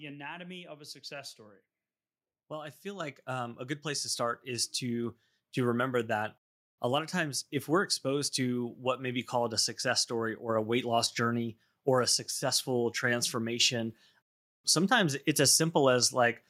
anatomy of a success story? Well, I feel like um, a good place to start is to to remember that a lot of times, if we're exposed to what may be called a success story or a weight loss journey or a successful transformation, sometimes it's as simple as like